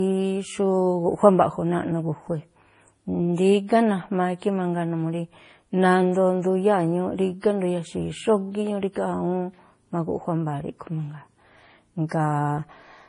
xú guꞌjuá mba̱ꞌju̱ náa̱ꞌ nugu̱jue̱, rígá najmaa ikhí mangaa numuu rí nandoo nduyáa̱ ñúúꞌ rígá, nduyaxii̱ xógíꞌ ñúúꞌ rígá awúún má guꞌjuá mbaa̱ má ríꞌkhui̱ mangaa. Jngáa̱